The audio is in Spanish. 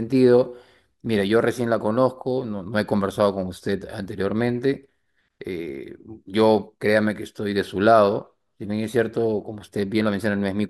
sentido, mire, yo recién la conozco, no, no he conversado con usted anteriormente. eh, yo créame que estoy de su lado. Si bien es cierto, como usted bien lo menciona, no es mi